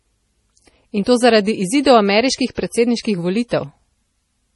In to zaradi izidov ameriških predsedniških volitev!